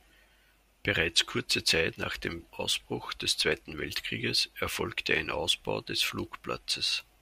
Bereits kurze Zeit nach dem Ausbruch des Zweiten Weltkrieges erfolgte ein Ausbau des Flugplatzes.